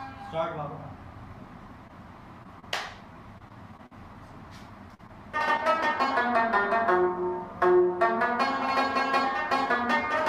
Start, Baba.